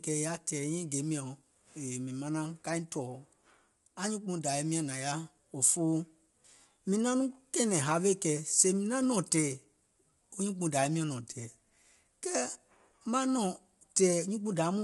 kɛ̀ è yaȧ tɛ̀ɛ̀ nyiiŋ gèe miɔ̀ŋ, yèè mìŋ manaŋ kaiŋ tɔ̀ɔ̀ anyuùnkpùuŋ dȧwim nyȧŋ nȧŋ yaȧ, òfoo mìŋ naŋ nɔŋ kɛ̀ɛ̀nɛ̀ŋ hȧȧwe kɛ̀ sèè mìŋ naŋ nɔ̀ŋ tɛ̀ɛ̀, wo nyuùnkpùuŋ dȧwi miɔ̀ŋ nɔ̀ŋ tɛ̀ɛ̀, kɛɛ maŋ nɔ̀ŋ tɛ̀ɛ̀ nyuùnkpùuŋ dȧwi mɔɔ̀ŋ